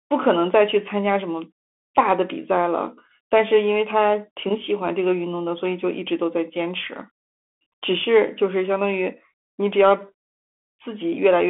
不可能再去参加什么大的比赛了。但是因为她挺喜欢这个运动的，所以就一直都在坚持。只是就是相当于你只要自己越来越